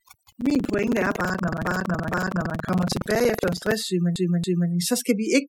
Min pointe er bare, at når man kommer tilbage efter en stresssygemelding, så skal vi ikke